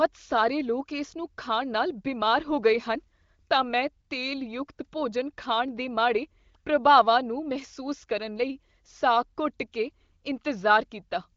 ਸਾਰੇ ਲੋਕ ਇਸ ਨੂੰ ਖਾਣ ਨਾਲ ਬਿਮਾਰ ਹੋ ਗਏ ਹਨ, ਤਾਂ ਮੈਂ ਤੇਲ ਯੁਕਤ ਭੋਜਨ ਖਾਣ ਦੇ ਮਾੜੇ ਪ੍ਰਭਾਵਾਂ ਨੂੰ ਮਹਿਸੂਸ ਕਰਨ ਲਈ ਸਾਹ ਘੁੱਟ ਕੇ ਇੰਤਜ਼ਾਰ ਕੀਤਾ।